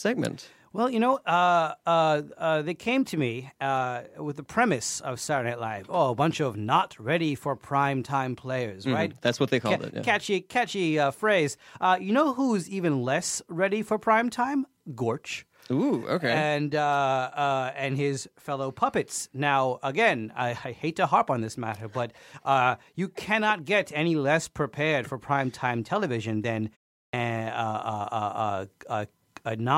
segment? Well, you know, uh, uh, uh they came to me uh, with the premise of Saturday Night Live. Oh, a bunch of not ready for prime time players, mm-hmm. right? that's what they called Ca- it. Yeah. Catchy, catchy uh, phrase. you know who's even less ready for prime time? Gorch. Ooh, okay. And uh, uh, and his fellow puppets. Now, again, I, I hate to harp on this matter, but uh, you cannot get any less prepared for primetime television than a, a, a